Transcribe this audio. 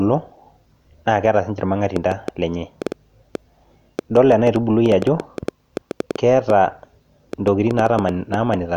naa keeta sininje ormang'atinda lenye edol enkaitubului Ajo keeta ntokitin namaanita